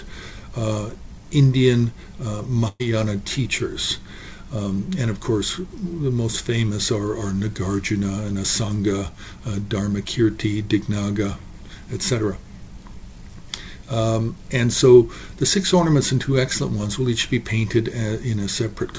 uh, Indian uh, Mahayana teachers. Um, and of course, the most famous are, are Nagarjuna and Asanga, uh, Dharmakirti, Dignaga, etc. Um, and so the six ornaments and two excellent ones will each be painted uh, in a separate